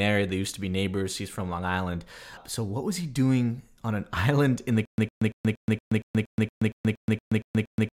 married. They used to be neighbors. He's from Long Island. So, what was he doing on an island in the